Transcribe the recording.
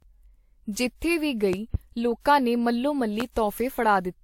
ਜਿੱਥੇ ਵੀ ਗਈ ਲੋਕਾਂ ਨੇ ਮੱਲਵੋਮੱਲੀ ਤੋਹਫ਼ੇ ਫੜਾ ਦਿੱਤੇ.